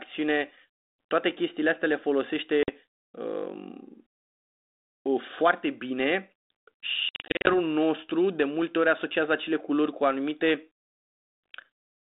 acțiune, toate chestiile astea le folosește um, foarte bine și creierul nostru de multe ori asociază acele culori cu anumite